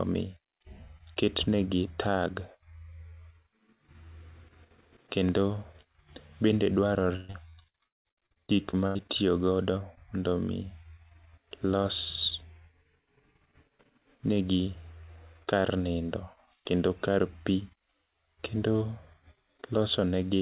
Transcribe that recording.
mi ket negi tag kendo bende dwarore gik ma itiyo godo mondo mi los negi kar nindo kendo kar pii kendo loso ne gi